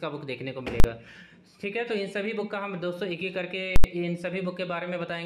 का बुक देखने को मिलेगा ठीक है तो इन सभी बुक का हम दोस्तों एक एक करके इन सभी बुक के बारे में बताएंगे